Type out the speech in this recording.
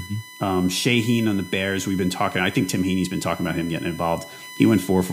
Mm-hmm. Um, Shaheen on the Bears, we've been talking. I think Tim Heaney's been talking about him getting involved. He went four for